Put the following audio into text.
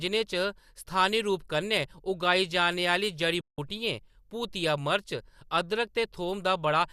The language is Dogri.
च स्थानी रूप कन्नै उगाई जाने आह्‌‌‌ली जड़ी-बूटियें, भूतिया मर्च, अदरक ते थोम दा बड़ा